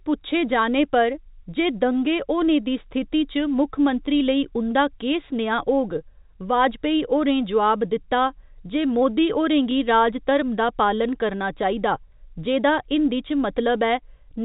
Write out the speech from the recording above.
पुच्छे जाने पर जे दंगे होने दी स्थिति च मुक्खमंत्री लेई उं'दा केह् सनेहा होग, वाजपेयी होरें जोआब दित्ता जे मोदी होरें गी राजधर्म दा पालन करना चाहिदा, जेह्दा हिंदी च मतलब ऐ